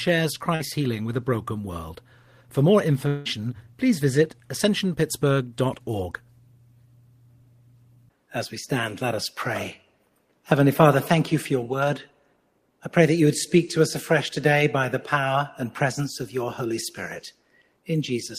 shares Christ's healing with a broken world. For more information, please visit ascensionpittsburgh.org. As we stand, let us pray. Heavenly Father, thank you for your word. I pray that you would speak to us afresh today by the power and presence of your Holy Spirit. In Jesus'